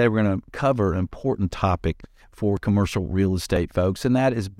we're going to cover an important topic for commercial real estate folks, and that is